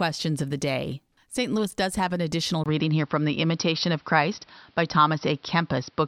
questions of the day. St. Louis does have an additional reading here from The Imitation of Christ by Thomas à Kempis, Book